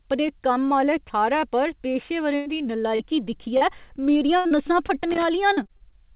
अपने कम्म आह्‌ले थाह्‌रै पर पेशेवरें दी नलायकी दिक्खियै मेरियां नसां फटने आह्लियां न।